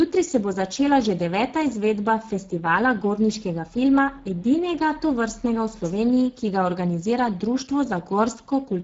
Jutri se bo začela že deveta izvedba festivala gorniškega filma, edinega tovrstnega v Sloveniji, ki ga organizira Društvo za gorsko